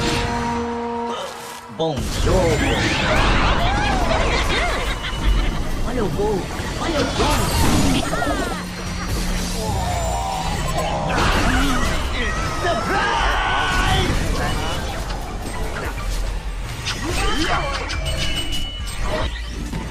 Bom jogo. Olha o gol. Olha o gol.